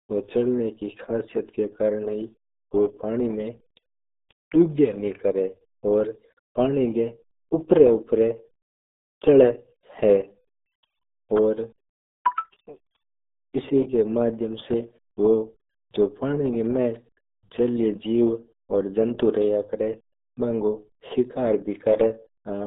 बू चलना का कशीयत का कारण ही बू डुबया कोन करा है। पानी का ऊपर ऊपर चला है और असी का माध्यम सा बू पानी का में जल्या जीव और जंतु होया करा है बाक्को सिकार भी करया करा है। बू